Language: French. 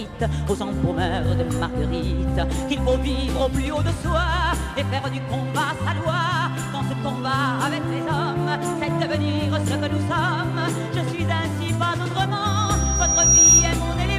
aux embaumeurs de marguerite. Qu'il faut vivre au plus haut de soi et faire du combat sa loi. nous sommes. Je suis ainsi, pas autrement. Votre vie est mon